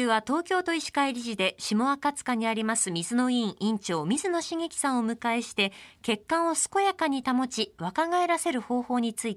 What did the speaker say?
は東京都医師会理事で下赤塚にあります水野委員委員長水野茂樹さんを迎えして血管を健やかに保ち若返らせる方法につい